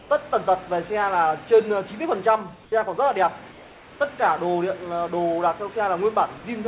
tất tần tật về xe là trên 90% xe còn rất là đẹp tất cả đồ điện ờ, đồ đặt trong xe là nguyên bản zin